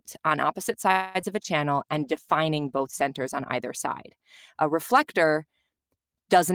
on opposite sides of a channel and defining both centers on either side. A reflector doesn't